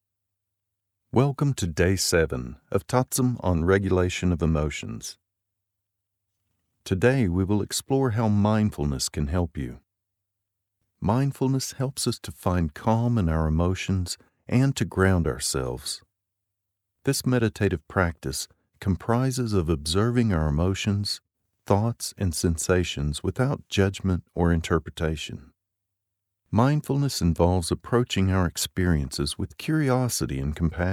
Welcome to Day 7 of Tatsum on Regulation of Emotions. Today we will explore how mindfulness can help you. Mindfulness helps us to find calm in our emotions and to ground ourselves. This meditative practice comprises of observing our emotions, thoughts, and sensations without judgment or interpretation. Mindfulness involves approaching our experiences with curiosity and